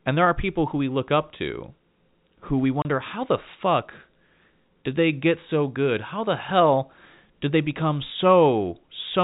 And there are people who we look up to who we wonder how the fuck did they get so good? How the hell did they become so, so